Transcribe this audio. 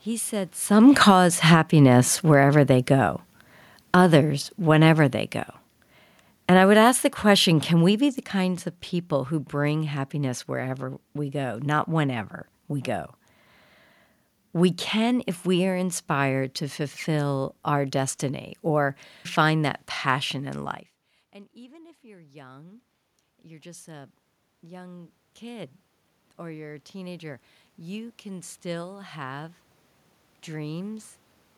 he said some cause happiness wherever they go, others whenever they go. And I would ask the question can we be the kinds of people who bring happiness wherever we go, not whenever we go? We can if we are inspired to fulfill our destiny or find that passion in life. And even if you're young, you're just a young kid or you're a teenager, you can still have dreams